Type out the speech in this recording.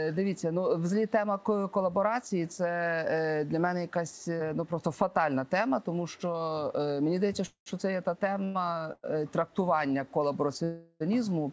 дивіться, ну, взагалі тема колаборації це е, для мене якась, е, ну, просто фатальна тема, тому що мені здається, що це є та тема трактування колабораціонізму